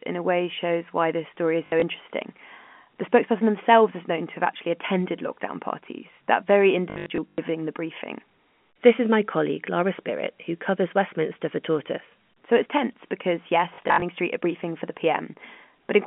in a way, shows why this story is so interesting. The spokesperson themselves is known to have actually attended lockdown parties, that very individual giving the briefing. This is my colleague, Lara Spirit, who covers Westminster for Tortoise. So it's tense because, yes, Downing Street are briefing for the PM, but in